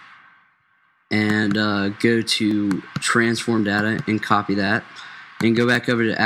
and uh, go to transform data and copy that and go back over to